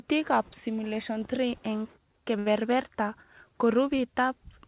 ab Simulation 3 eng kebeberta, kurupitab